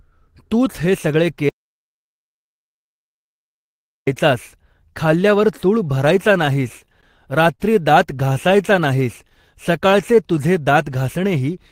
तूच हे सगळे केलेस, खायचास, खाल्ल्यावर चूळ भरायचा नाहीस, रात्री दात घासायचा नाहीस, सकाळचे तुझे दात घासणेही